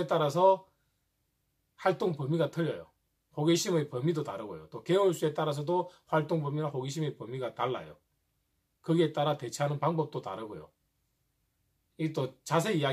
따라서 활동 범위가 틀려요. 호기심의 범위도 다르고요. 또 개월수에 따라서도 활동 범위나 호기심의 범위가 달라요. 거기에 따라 대처하는 방법도 다르고요. 이 또 자세히